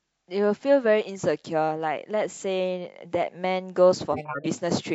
you'll feel very insecure like let's say that man goes business trip